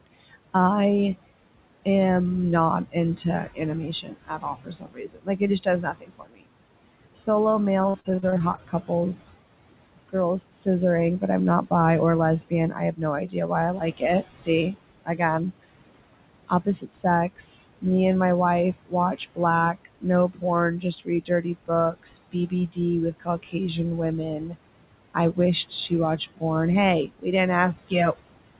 I am not into animation at all for some reason. Like it just does nothing for me. Solo male scissor hot couples, girls scissoring, but I'm not bi or lesbian. I have no idea why I like it. See, again opposite sex. Me and my wife watch black, no porn, just read dirty books, BBD with Caucasian women. I wished she watched porn. Hey, we didn't ask you.